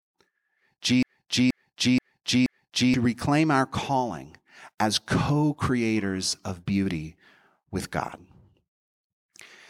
Jesus to reclaim our calling as co creators of beauty with God.